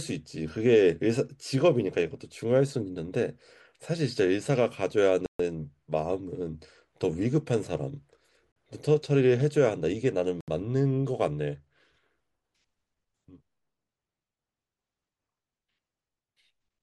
수 있지. 그게 의사 직업이니까 이것도 중요할 수는 있는데 사실 진짜 의사가 가져야 하는 마음은 더 위급한 사람부터 처리를 해줘야 한다. 이게 나는 맞는 것 같네.